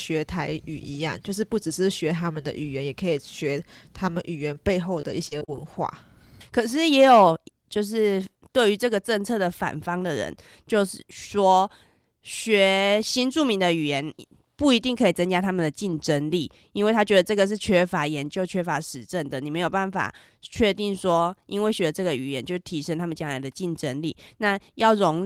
学台语一样，就是不只是学他们的语言，也可以学他们语言背后的一些文化。可是也有就是对于这个政策的反方的人，就是说学新著名的语言。不一定可以增加他们的竞争力，因为他觉得这个是缺乏研究、缺乏实证的。你没有办法确定说，因为学这个语言就提升他们将来的竞争力。那要融